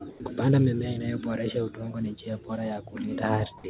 Kupanda mimea inayoboresha udongo ni njia bora ya kulinda ardhi.